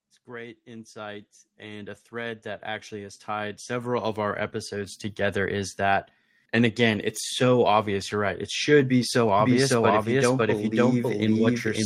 It's great insight and a thread that actually has tied several of our episodes together is that and again, it's so obvious, you're right. It should be so obvious, but if you don't believe in what you're selling